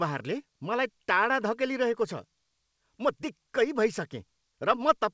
व्यवहारले मलाई टाढा धकेलिरहेको छ। मलाई दिक्कै भइसकेँ र म